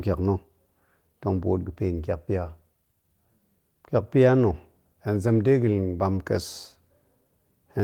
tyak na̱, tong ɓoot ga̱pa̱ hen tyak pya, tyakpya nna̱, hen zem dega̱n mhomkes, hen